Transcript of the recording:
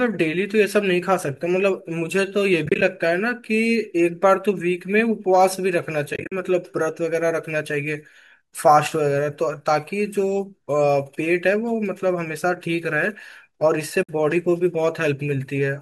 daily तो ये सब नहीं खा सकते मतलब मुझे तो ये भी लगता है ना कि एक बार तो वीक में उपवास भी रखना चाहिए मतलब व्रत वगैरह रखना चाहिए फास्ट वगैरह तो ताकि जो अ, पेट है वो मतलब हमेशा ठीक रहे और इससे बॉडी को भी बहुत हेल्प मिलती है